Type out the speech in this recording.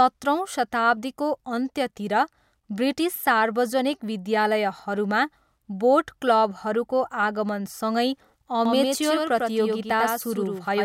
सत्रौँ शताब्दीको अन्त्यतिर ब्रिटिस सार्वजनिक विद्यालयहरूमा 'बोट क्लबहरू'को आगमनसँगै अमेच्योर प्रतियोगिता सुरु भयो।